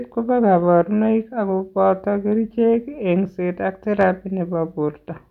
kobo kaborunoik ako booto kercheek, eng'seet ak teraphy nebo borto